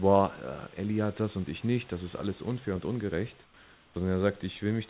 boah, äh, Elia hat das und ich nicht, das ist alles unfair und ungerecht, sondern er sagt, ich will mich